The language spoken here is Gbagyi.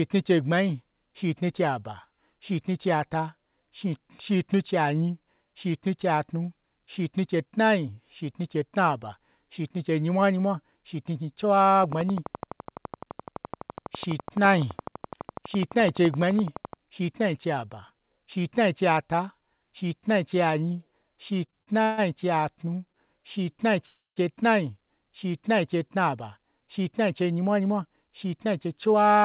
Shitnu chei gbmanyi, shitnu chei aba, shitnu chei ata, shi-shitnu chei anyi, shi tnu chei atnu, shitnu chei tnai, shitnu chei tnaba, shitnu chei nyimwanyi mwa, shitnu chei chiwagbmanyi shitnai. Shitnai n chei gbmanyi, shitnai chei aba, shitnai chei ata, shitnai chei anyi, shitnai chei atnu, shitnai chei tnai, shitnai chei tnaba, shitnai chei nyi mwa nyimwa, shitnai chei chi wa